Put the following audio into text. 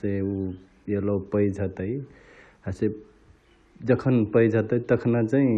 उ यलौवा पैझतई हसे जखन पैझतई तखना